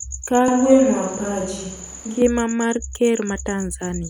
Kagwe Mwapaji : Ngima mar Ker ma Tanzania.